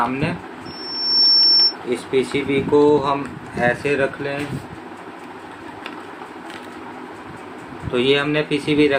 सामने इस पीसीबी को हम ऐसे रख लें तो ये हमने पीसीबी रख